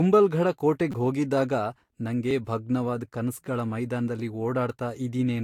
ಕುಂಭಲ್ಗಢ ಕೋಟೆಗ್ ಹೋಗಿದ್ದಾಗ ನಂಗೆ ಭಗ್ನವಾದ್ ಕನ್ಸ್ಗಳ ಮೈದಾನದಲ್ಲಿ ಓಡಾಡ್ತಾ ಇದೀನೇನೋ